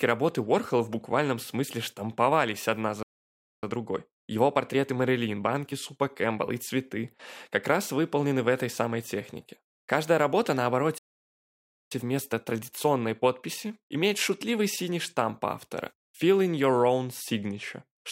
работы Уорхола в буквальном смысле штамповались одна за другой. Его портреты Мэрилин, банки супа Кэмпбелл и цветы как раз выполнены в этой самой технике. Каждая работа на обороте вместо традиционной подписи имеет шутливый синий штамп автора «Fill in your own signature»,